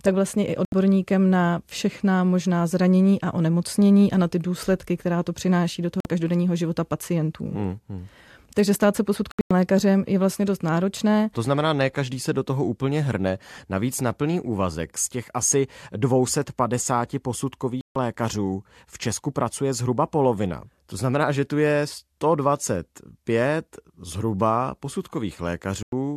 tak vlastně i odborníkem na všechna možná zranění a onemocnění a na ty důsledky, která to přináší do toho každodenního života pacientů. Hmm, hmm. Takže stát se posudkovým lékařem je vlastně dost náročné. To znamená, ne každý se do toho úplně hrne. Navíc na plný úvazek z těch asi 250 posudkových lékařů v Česku pracuje zhruba polovina. To znamená, že tu je 125 zhruba posudkových lékařů,